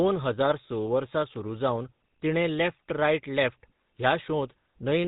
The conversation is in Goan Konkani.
दोन हजार स वर्सा सुरू जावन तिणें लेफ्ट राइट लेफ्ट ह्या शोंत नैना